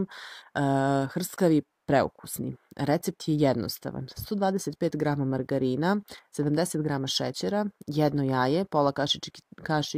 e, hrskavi, preukusni. Recept je jednostavan. 125 g margarina, 70 g šećera, jedno jaje, pola kašičice,